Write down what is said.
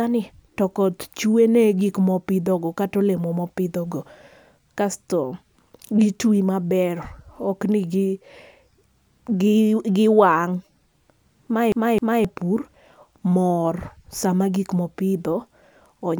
ni to koth chwe ne gik mopodho go kata olemo mopidho go. Kasto gitwi maber ok ni gi wang'. Mae japur mor sama gik mopidho